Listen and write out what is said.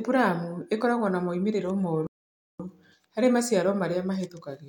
plum - ĩkoragwo na moimĩrĩro moru harĩ maciaro marĩa mahĩtũkagĩrũo